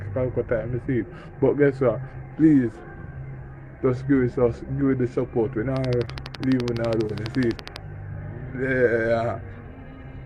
you time, you see. But guess what? Please, just give us, give it the support. We're leave now alone, you see. Yeah.